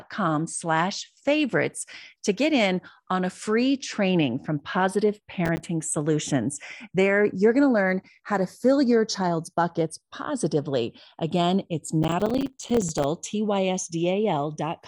slash favorites to get in on a free training from Positive Parenting Solutions. There, you're going to learn how to fill your child's buckets positively. Again, it's natalietysdal, T-Y-S-D-A-L dot